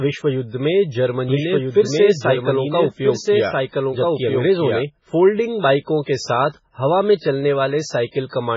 विश्व युद्ध में जर्मनी ने फिर से साइकिलों का उपयोग किया, जबकि अंग्रेजों ने फ़ोल्डिंग बाइकों के साथ हवा में चलने वाले साइकिल कमांडो